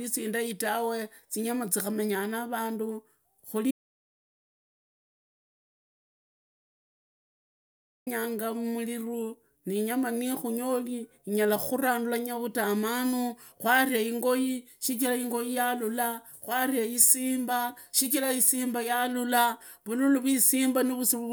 zindai tawe, zinyamazikamenya randu, kuri imenyanga mumuritu, ni inyama ikungori ingarakukurandulanga vutamanu kwaria ingo, shichira ingoi yalulaa, kwaria isimba shichiraa isimba yalulaa, yalulaa, vululu vwi isimba nivululu